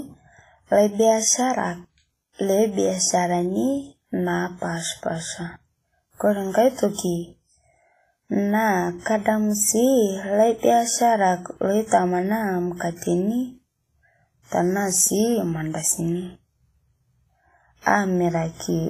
laibiasharak le biasharani napaspasha. Kore nkai ntokii kadamu sii laibiasharak loitamanaa mukateni tana sii mandasini amirakii